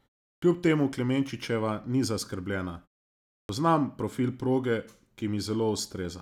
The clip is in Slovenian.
Kljub temu Klemenčičeva ni zaskrbljena: "Poznam profil proge, ki mi zelo ustreza.